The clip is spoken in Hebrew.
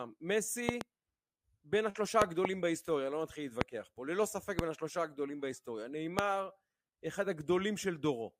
מסי, בין השלושה הגדולים בהיסטוריה, לא נתחיל להתווכח פה, ללא ספק בין השלושה הגדולים בהיסטוריה. נאמר, אחד הגדולים של דורו.